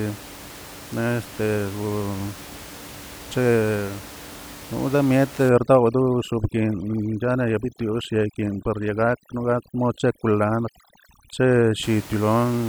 ne este go che no de miet rdawdo dobguin chane bitiush yakien pardiagakno gak mochekulandr che shitulon